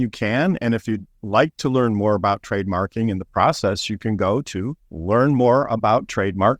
you can. And if you'd like to learn more about trademarking in the process, you can go to learnmoreabouttrademarks.com